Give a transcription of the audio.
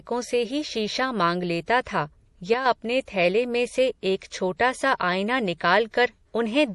से ही शीशा माँग लेता था, या अपने थैले में से एक छोटा सा आइना निकालकर, उन्हें